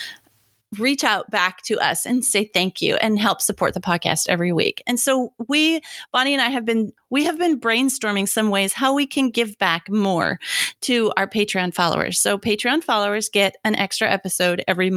reach out back to us and say thank you and help support the podcast every week. And so we Bonnie and I have been we have been brainstorming some ways how we can give back more to our Patreon followers. So Patreon followers get an extra episode every